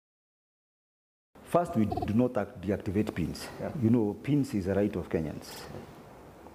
First, we do not deactivate pins. Yeah. You know, pins is a right of Kenyans